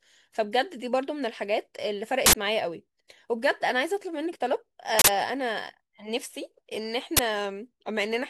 فبجد دي برضو من الحاجات اللي فرقت معايا قوي وبجد انا عايزه اطلب منك طلب آه انا نفسي ان احنا بما اننا